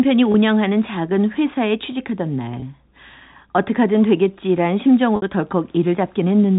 남편이 운영하는 작은 회사에 취직하던 날 어떻게 하든 되겠지란 심정으로 덜컥 일을 잡긴